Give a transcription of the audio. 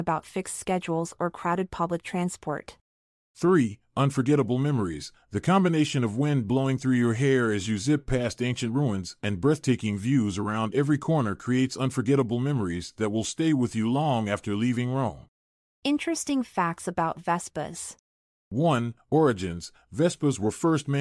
about fixed schedules or crowded public transport. 3. Unforgettable memories. The combination of wind blowing through your hair as you zip past ancient ruins and breathtaking views around every corner creates unforgettable memories that will stay with you long after leaving Rome. Interesting facts about Vespas. 1. Origins Vespas were first